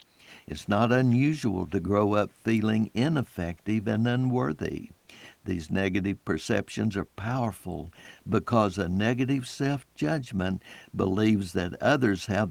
It's not unusual to grow up feeling ineffective and unworthy. These negative perceptions are powerful because a negative self judgment believes that others have